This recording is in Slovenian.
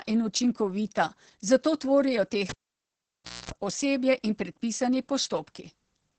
in učinkovita, zato tvorijo tehnična osebje in predpisani postopki.